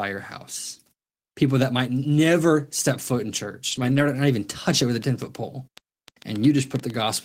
by your house. People that might never step foot in church, might never not even touch it with a 10 foot pole. And you just put the gospel in